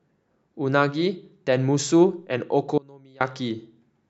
Unagi Tenmusu and Okonomiyaki